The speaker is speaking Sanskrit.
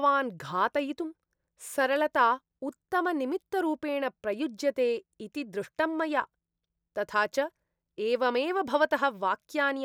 भावान् घातयितुं सरलता उत्तमनिमित्तरूपेण प्रयुज्यते इति दृष्टं मया, तथा च एवमेव भवतः वाक्यानि